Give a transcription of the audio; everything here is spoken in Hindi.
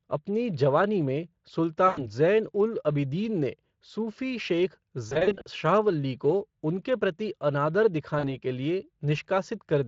अपनी जवानी में, सुल्तान ज़ैन उल अबिदीन ने सूफी शेख ज़ैन शाहवल्ली को उनके प्रति अनादर दिखाने के लिए निष्कासित कर